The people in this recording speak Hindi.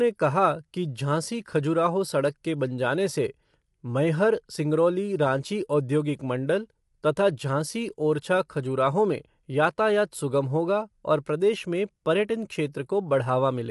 कहा कि झांसी खजुराहो सड़क के बन जाने से मैहर सिंगरौली रांची औद्योगिक मंडल तथा झांसी ओरछा खजुराहो में यातायात सुगम होगा और प्रदेश में पर्यटन क्षेत्र को बढ़ावा